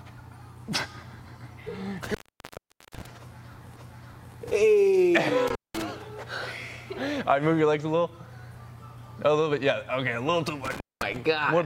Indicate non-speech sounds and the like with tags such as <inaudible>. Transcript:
<laughs> Hey. <laughs> I move your legs a little. A little bit, yeah. Okay, a little too much. god. What